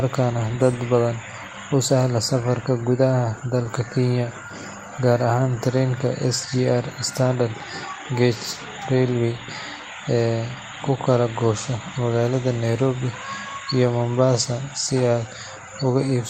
markaana dad badan u sahla safarka gudaha dalka Kenya, gaar ahaan tareenka SGR (Standard Gauge Railway) ee u kala goosha magaalada Nairobi iyo Mombasa. Si aad uga iibsato